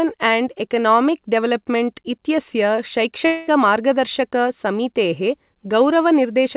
and economic development इत्यस्य शैक्षणिक मार्गदर्शक समितेः गौरव